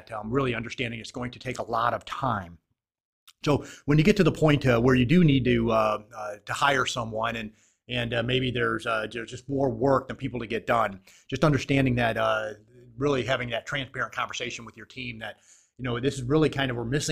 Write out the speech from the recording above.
um, really understanding is going to take a lot of time. So when you get to the point uh, where you do need to uh, uh, to hire someone and and maybe there's there's just more work than people to get done, just understanding that really having that transparent conversation with your team that you know, this is really kind of we're missing